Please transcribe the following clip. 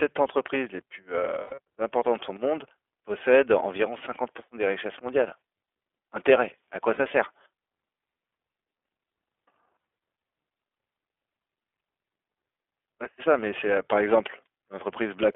sept entreprises les plus euh, importantes au monde possèdent environ 50% des richesses mondiales. Intérêt, à quoi ça sert? Bah, c'est ça, mais c'est euh, par exemple l'entreprise